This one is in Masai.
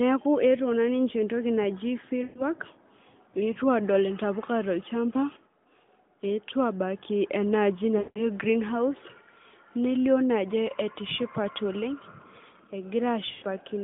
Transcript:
Neaku eetuo naaninche entoki naji  fieldwork, eetuo adol intapuka tolchamba, eetuo abaki enaaji greenhouse nelio naajo etishipate oleng'. Egiraashipakino